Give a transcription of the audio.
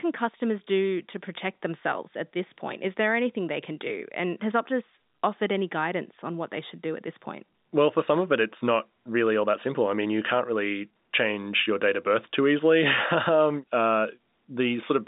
can customers do to protect themselves at this point? Is there anything they can do? And has Optus offered any guidance on what they should do at this point? Well, for some of it, it's not really all that simple. I mean, you can't really change your date of birth too easily. um, uh, the sort of